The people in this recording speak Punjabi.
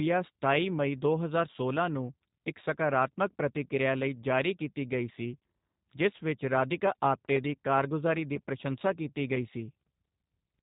ਸਤਾਈ ਮਈ ਦੋ ਹਜ਼ਾਰ ਸੋਲਾਂ ਨੂੰ ਇੱਕ ਸਕਾਰਾਤਮਕ ਪ੍ਰਤੀਕਿਰਿਆ ਲਈ ਜਾਰੀ ਕੀਤੀ ਗਈ ਸੀ, ਜਿਸ ਵਿੱਚ ਰਾਧਿਕਾ ਆਪਟੇ ਦੀ ਕਾਰਗੁਜ਼ਾਰੀ ਦੀ ਪ੍ਰਸ਼ੰਸਾ ਕੀਤੀ ਗਈ ਸੀ।